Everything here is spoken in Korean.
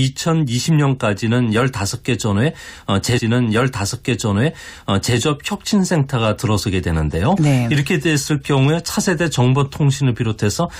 2020년까지는 15개 전후에 어, 제조업 혁신센터가 들어서게 되는데요. 네. 이렇게 됐을 경우에 차세대 정보통신을 비롯해서